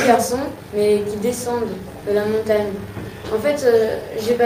garçons, mais qui descendent de la montagne. En fait, euh, j'ai pas